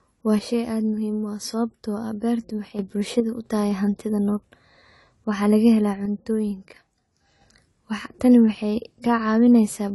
waa shay aad muhiim u ah sawabto ah beerta waxay bulshada u tahay hantida nool waxaa lagahela cuntoyinka tani waxay kacawinaysa